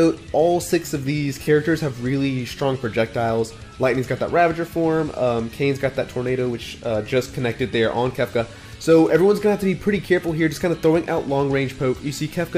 note, all six of these characters have really strong projectiles. Lightning's got that Ravager form, um, Kain's got that Tornado, which uh, just connected there on Kefka. So everyone's going to have to be pretty careful here, just kind of throwing out long-range poke. You see Kefka